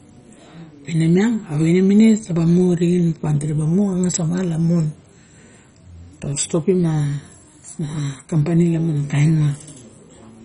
maine miang a waine ine ne taba muri xin opa dira ba mu ra ngas aiwo lamun tawa stopim a kampani lamun a na kain ma